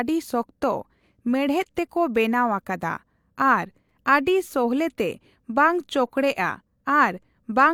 ᱟᱹᱰᱤ ᱥᱚᱠᱚᱛᱚ ᱢᱮᱬᱦᱮᱫ ᱛᱮᱠᱚ ᱵᱮᱱᱟᱣ ᱟᱠᱟᱫᱟ ᱟᱨ ᱟᱹᱰᱤ ᱥᱚᱞᱦᱮᱛᱮ ᱵᱟᱝ ᱪᱚᱠᱲᱮᱜᱼᱟ ᱟᱨ ᱵᱟᱝ